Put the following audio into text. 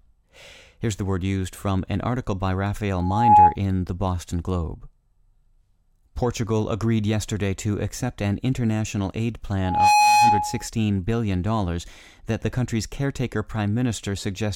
Here's the word used from an article by Raphael Minder in the Boston Globe. Portugal agreed yesterday to accept an international aid plan of $116 billion that the country's caretaker prime minister suggested